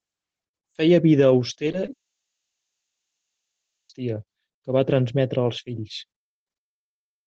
Feia vida austera l'Eucaristia, que va transmetre als fills.